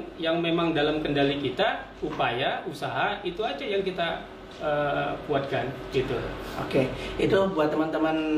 yang memang dalam kendali kita, upaya, usaha itu aja yang kita uh, buatkan gitu. Oke, okay. itu buat teman-teman